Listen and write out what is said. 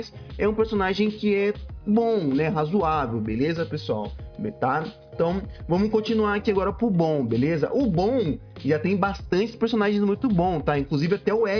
é um personagem que é bom, né? Razoável, beleza, pessoal? Tá? Então, vamos continuar aqui agora pro bom, beleza? O bom já tem bastantes personagens muito bom, tá? Inclusive até o Eren